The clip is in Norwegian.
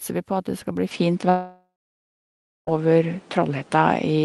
vi på at det skal bli fint over Trollhetta i